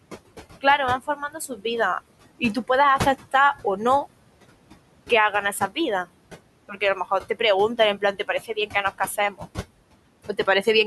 claro, van formando sus vidas y tú puedes aceptar o no que hagan esas vidas. Porque a lo mejor te preguntan en plan, ¿te parece bien que nos casemos? ¿O te parece bien